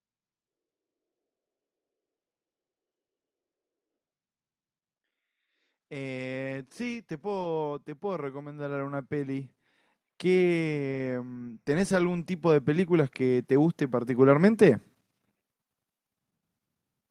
Eh, sí, te puedo, te puedo recomendar una peli. ¿Qué, mm, ¿tenés algún tipo de películas que te guste particularmente?